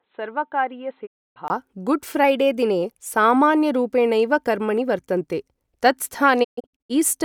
सर्वकारीयसेवाः Good Friday दिने सामान्यरूपेणैव कर्मणि वर्तन्ते, तत् स्थाने ईस्टर्